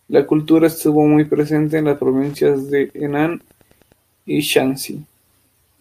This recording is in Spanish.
La cultura estuvo muy presente en las provincias de Henan y Shanxi.